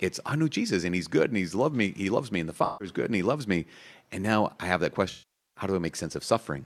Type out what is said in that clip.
It's I knew Jesus and He's good and He's loved me. He loves me and the Father is good and He loves me. And now I have that question how do I make sense of suffering?